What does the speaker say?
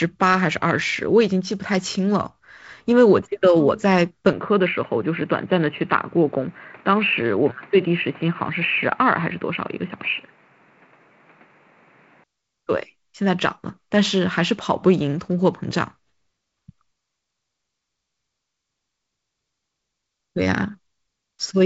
八还是二十，我已经记不太清了，因为我记得我在本科的时候就是短暂的去打过工，当时我们最低时薪好像是十二还是多少一个小时，对，现在涨了，但是还是跑不赢通货膨胀。对呀，所